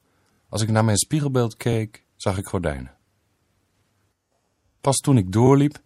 Als ik naar mijn spiegelbeeld keek, zag ik gordijnen. Pas toen ik doorliep,